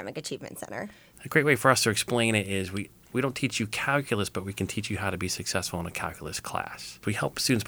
Achievement Center. A great way for us to explain it is we we don't teach you calculus, but we can teach you how to be successful in a calculus class. We help students